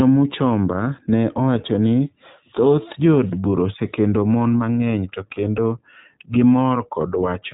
Muchomba ne owacho ni thoth joodbura osekendo mon mang'eny to kendo gimor kod wach